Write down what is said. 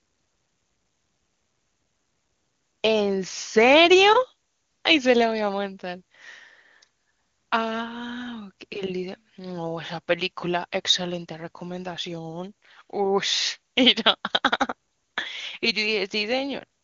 ¿en serio? Ahí se la voy a montar. Ah, ok. Y él dice, no, esa película, excelente recomendación. Ush. Y yo, y yo dije, sí, señor.